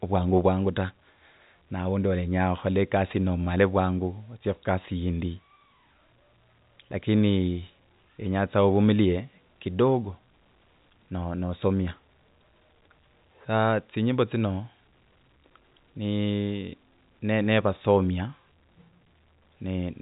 vwangu vywangu ta. Na aundi olenya okhole ekasi yino amale vwangu otsye khukasi yindi lakini yenyaa tsa ovumilie kidogo no nosomya. Sa tsinyimbo tsino ni ne nevasomya